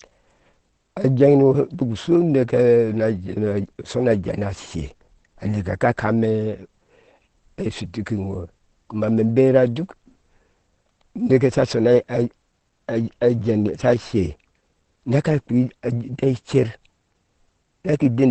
Ajenŋe ŋo biku shu uneke na jen sha she a neke ka kama shutik iŋo kumma me bera duk uneke sha sho naájen sha she neke akpwe ide shi cer neke idene